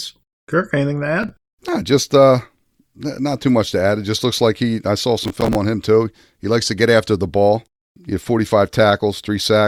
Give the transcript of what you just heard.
Kirk, anything to add? No, just uh, not too much to add. It just looks like he. I saw some film on him too. He likes to get after the ball. He had 45 tackles, three sacks,